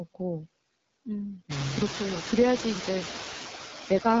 정해놓고 음. 음. 그렇게 해요. 그래야지 이제 내가